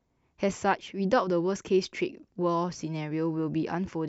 as such we doubt the worst case trade war scenario will be unfolding